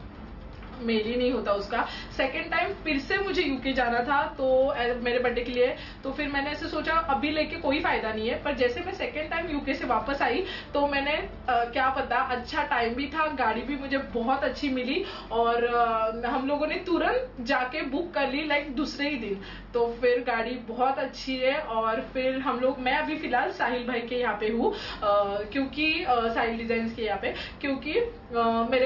mail ही नहीं होता उसका सेकेंड टाइम फिर से मुझे यूके जाना था तो मेरे बर्थडे के लिए तो फिर मैंने ऐसे सोचा अभी लेके कोई फायदा नहीं है पर जैसे मैं सेकेंड टाइम यूके से वापस आई तो मैंने आ, क्या पता अच्छा टाइम भी था गाड़ी भी मुझे बहुत अच्छी मिली और आ, हम लोगों ने तुरंत जाके बुक कर ली लाइक दूसरे ही दिन तो फिर गाड़ी बहुत अच्छी है और फिर हम लोग मैं अभी फिलहाल साहिल भाई के यहाँ पे हूँ क्योंकि साहिल डिजाइन के यहाँ पे क्योंकि आ, मेरे